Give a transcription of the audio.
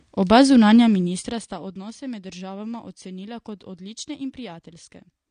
Oba zunanja ministra sta odnose med državama ocenila kot odlične in prijateljske.